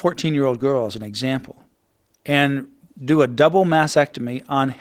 14 year old girl as an example and do a double mastectomy on